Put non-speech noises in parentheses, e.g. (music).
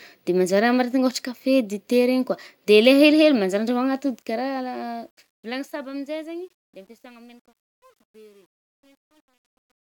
de manjary amaritigna ôhatra café, dité regny koà. De le helihely manjary andraoàgna atody karaha la. (hesitation) Vilany saba aminje zaigny i, le ampiasagna amy menaka fontry be re, tsy mentsy fontry menaka